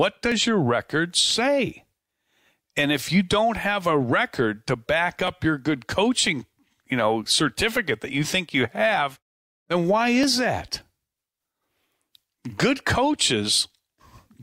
does your record say? And if you don't have a record to back up your good coaching, you know, certificate that you think you have, then why is that? Good coaches